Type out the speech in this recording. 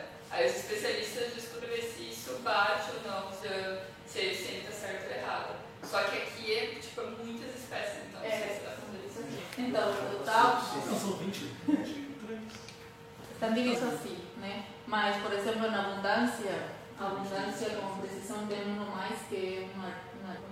Aí os especialistas discutem ver se isso bate ou não, se beijando só que aqui é, tipo, é muitas espécies, então é, não sei se dá Então, o total... Não, são 23. estão divididos assim, né? Mas, por exemplo, na abundância, a abundância com precisão tem um mais que uma, uma, como